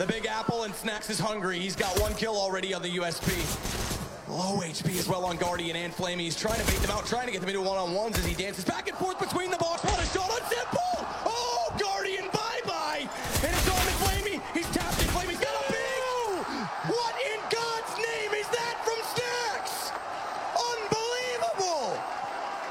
The Big Apple and Snax is hungry. He's got one kill already on the USP. Low HP as well on Guardian and flamie. He's trying to bait them out, trying to get them into one-on-ones as he dances back and forth between the box. What a shot on Zip!